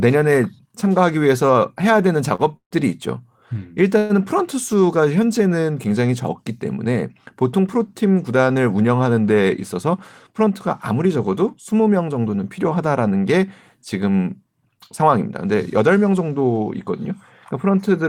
내년에 참가하기 위해서 해야 되는 작업들이 있죠. 음. 일단은 프런트 수가 현재는 굉장히 적기 때문에 보통 프로팀 구단을 운영하는 데 있어서 프런트가 아무리 적어도 20명 정도는 필요하다라는 게 지금 상황입니다. 근데 8명 정도 있거든요. 그러니까 프런트들을